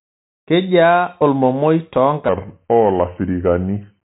Kejia olmomoi too nkarn oo lafirikani